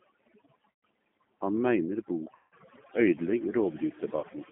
Han meiner boka øydelegg rovdyrdebatten.